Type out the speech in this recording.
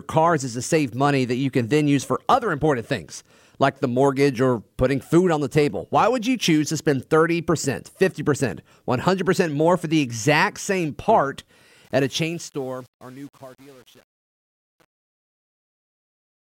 cars is to save money that you can then use for other important things like the mortgage or putting food on the table. Why would you choose to spend 30%, 50%, 100% more for the exact same part at a chain store or new car dealership? So, you can do this